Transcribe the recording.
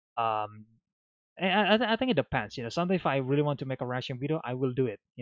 um I, I, I think it depends. You know, sometimes if I really want to make a reaction video, I will do it. You